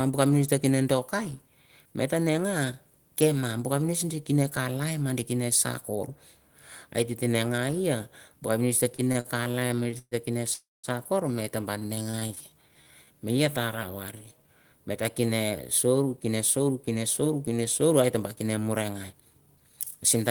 e misine kema menje dok kai negue ega buges ni ine kalai ni sakot itetengai e me ne sakur itete na kalaie itete tegai e priminster kala sakor te beng ning gure e kor be mite ma wari kene me kenesor kenesor kenesor ite be te ta ba kura noan sim